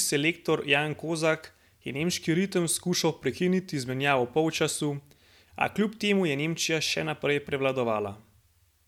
selektor Jan Kozak je nemški ritem skušal prekiniti z menjavo ob polčasu, a kljub temu je Nemčija še naprej prevladovala.